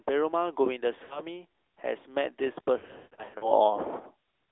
Perumal Govindaswamy has met this person that I know of